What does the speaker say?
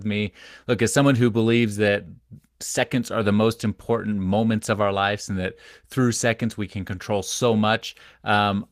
me. Look, as someone who believes that seconds are the most important moments of our lives and that through seconds we can control so much. Um,